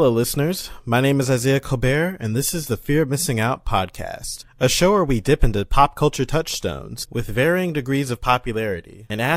listeners. My name is Isaiah Colbert, and this is the Fear of Missing Out podcast, a show where we dip into pop culture touchstones with varying degrees of popularity and ask